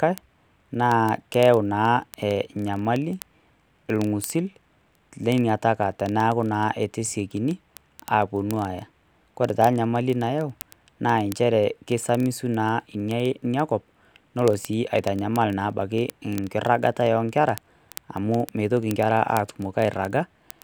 enkai, naa keyau naa enyamali, ilng'usil, leina taka, teneaku naa eitu esiokini aappuonu aaya. Ore taa enyamali nayau, naa nchere keisamisu naa ina kop, nelo naa sui aitanyamal enkiragata oonkera, amu ,etumoki inkera aitoki airaga,